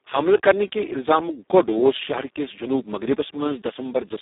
حملہٕ كرنكہِ الزامٗك گو٘ڈ اوس شہرٕ كِس جنوٗب مٛغرِبس منز دسمبر